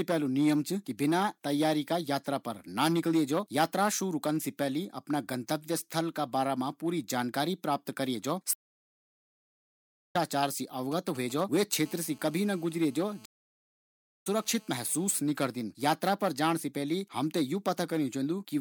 पैलू नियम च कि बिना तैयारी का यात्रा पर ना निकले जौ। यात्रा शुरू करन से पैली अपणा गांठव्य स्थल की पूरी जानकारी हासिल करै जौ। शिष्टाचार से अवगत ह्वे जौ। वै क्षेत्र से कभी ना गुजरे जौ सुरक्षित महसूस नी करदिन। यात्रा पर जाण से पैली हम थें यू पता करियूँ चैन्दू कि